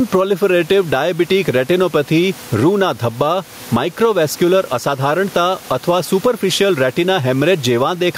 non-proliferative diabetic retinopathy રુના ધબ્બા, microvascular અસાધારણતા અથવા સુપરફિસિયલ રેટિના હેમરેજ જેવાં